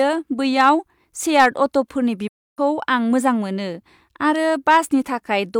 बैयाव शेयार्ड अट'फोरनि बिबांखौ आं मोजां मोनो आरो बासनि थाखाय